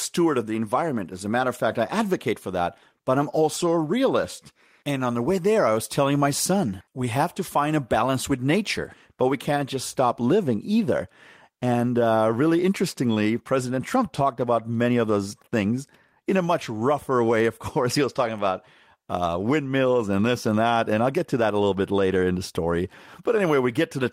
steward of the environment. As a matter of fact, I advocate for that, but I'm also a realist. And on the way there, I was telling my son, we have to find a balance with nature, but we can't just stop living either. And uh, really interestingly, President Trump talked about many of those things in a much rougher way, of course. He was talking about uh, windmills and this and that. And I'll get to that a little bit later in the story. But anyway, we get to the